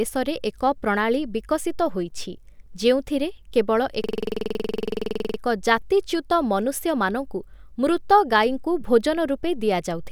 ଆଦେଶରେ ଏକ ପ୍ରଣାଳୀ ବିକଶିତ ହୋଇଛି ଯେଉଁଥିରେ କେବଳ ଏକ ଜାତିଚ୍ୟୁତ ମନୁଷ୍ୟମାନଙ୍କୁ ମୃତ ଗାଈଙ୍କୁ ଭୋଜନ ରୂପେ ଦିଆ ଯାଉଥିଲା